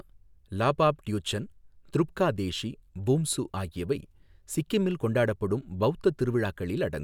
லாபாப் ட்யூச்சன், துருப்கா தேஷி, பூம்சு ஆகியவை சிக்கிமில் கொண்டாடப்படும் பௌத்த திருவிழாக்களில்